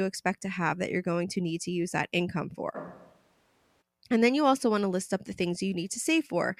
you expect to have that you're going to need to use that income for. And then you also want to list up the things you need to save for.